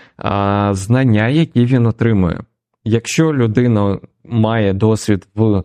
а, знання, які він отримує. Якщо людина має досвід в,